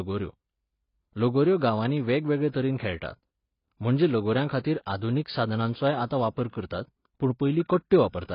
लोगोऱ्यो. लोगोऱ्यो गांवांनी वेगवेगळे तरेन खेळटात. म्हणजे लोगोऱ्यांखातीर आधुनीक साधनांचोय आतां वापर करतात, पूण पयलीं कट्ट्यो वापरताले